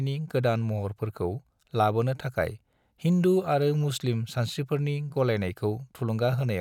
गोदान महरफोरखौ लाबोनो थाखाय हिन्दु आरो मुस्लिम सानस्रिफोरनि गलायनायखौ थुलुंगा होनायाव